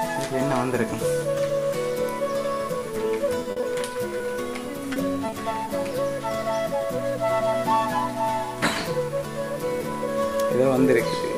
என்ன வந்திருக்கும் ஏதோ வந்திருக்கு